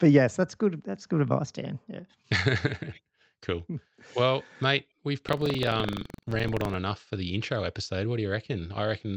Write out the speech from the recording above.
yes, that's good. That's good advice, Dan. Yeah. cool. Well, mate, we've probably um, rambled on enough for the intro episode. What do you reckon? I reckon